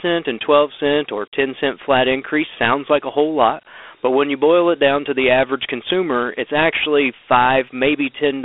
cent and 12 cent or 10 cent flat increase sounds like a whole lot, but when you boil it down to the average consumer, it's actually five, maybe ten